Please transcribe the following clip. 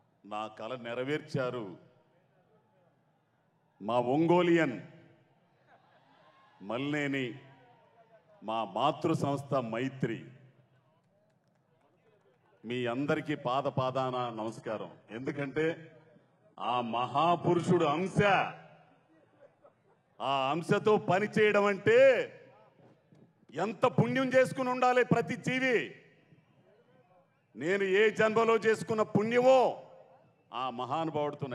నా కళ నెరవేర్చారు మా ఒంగోలియన్ మల్లేని మా మాతృ సంస్థ మైత్రి మీ అందరికీ పాద పాదాన నమస్కారం ఎందుకంటే ఆ మహాపురుషుడు అంశ ఆ అంశతో పని చేయడం అంటే ఎంత పుణ్యం చేసుకుని ఉండాలి ప్రతి జీవి నేను ఏ జన్మలో చేసుకున్న పుణ్యమో ఆ మహానుభావుడితో